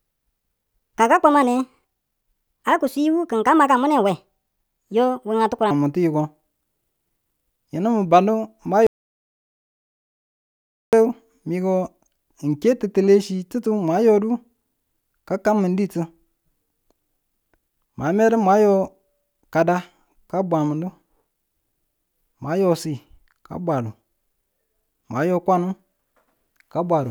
kaka kwa̱mmane a ki sii wu ki̱n ka makanmune we yo we a tikurenmu ti yiko yinun bannu mayi miko n ke ti̱tile chi titu mwa yodu ka kam mi ditu ma medu ma yo kada ka bwamindu mwa yo sii ka bwadu mwa yo kwanung ka bwadu